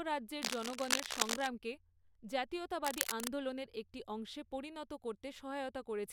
রাজ্যের জনগণের সংগ্রামকে জাতীয়তাবাদী আন্দোলনের একটি অংশে পরিণত করতে সহায়তা